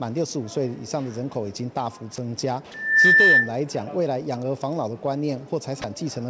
满六十五岁以上的人口已经大幅增加。其实对我们来讲，未来养儿防老的观念或财产继承的